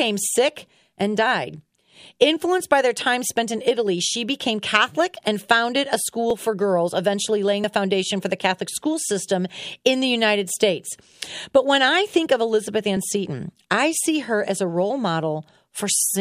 sick and died. Influenced by their time spent in Italy, she became Catholic and founded a school for girls, eventually laying the foundation for the Catholic school system in the United States. But when I think of Elizabeth Ann Seton, I see her as a role model for single